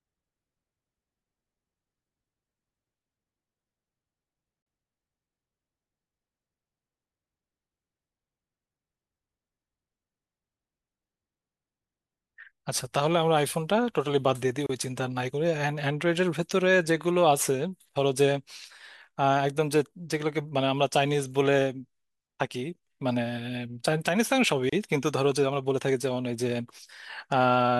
আচ্ছা তাহলে আমরা আইফোনটা টোটালি বাদ দিয়ে দিই ওই চিন্তা নাই করে অ্যান্ড্রয়েডের ভেতরে যেগুলো আছে ধরো যে আহ, একদম যে যেগুলোকে মানে আমরা চাইনিজ বলে থাকি মানে চাই- চাইনিজ ফ্যান সবই কিন্তু ধরো যে আমরা বলে থাকি যেমন ওই যে আহ